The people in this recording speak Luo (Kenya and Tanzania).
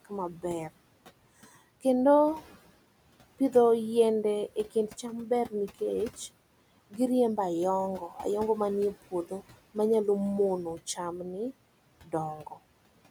maber. Kendo pidho yiende e kind cham ber nikech giriembo ayongo ayongo manie puodho manyalo mono cham ni dongo.